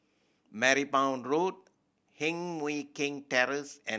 Marymount Road Heng Mui Keng Terrace and